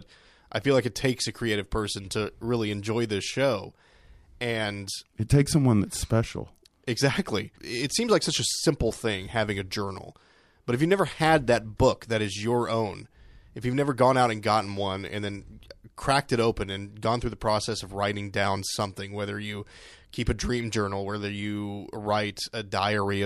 I feel like it takes a creative person to really enjoy this show. And it takes someone that's special. Exactly. It seems like such a simple thing having a journal. But if you've never had that book that is your own, if you've never gone out and gotten one and then cracked it open and gone through the process of writing down something, whether you keep a dream journal, whether you write a diary